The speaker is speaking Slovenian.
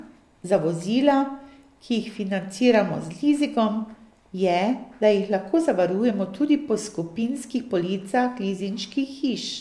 za vozila, ki jih financiramo z lizingom, je, da jih lahko zavarujemo tudi po skupinskih policah lizinških hiš.